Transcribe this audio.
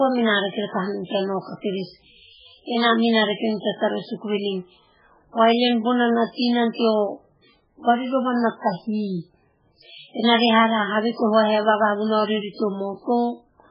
mena rake rakanom tea nao cartevets ena me na rakanom tea tara suku venei o island bona na tei nana teo varirovana na tahi. Ena re hara have to haehae vavaha vo nao riori teo motor